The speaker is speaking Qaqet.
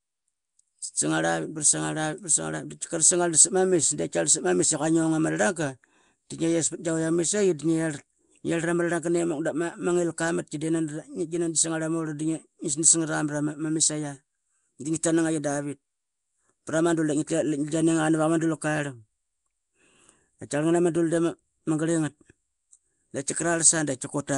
Sangarl a vit bra sangarl avit dia tkiqa ra sangarl sap ma mis I qua ngong am rarlanga dingia yespat qiavaitk ama misai qi di ngia yarlatk ama rarlanga nemuk dep ma ngil qa matki. Di nani gia sangarl ama orlan di ngi snas ngra mara ma misaia di ngi talki da vit pra ma dul. Dap ngi tli iaratk litk da gia ninga qa navra ma dul qatkiaqarl ngna ma dul di ama grlingat. Tkiqa rarlas di tit tira vit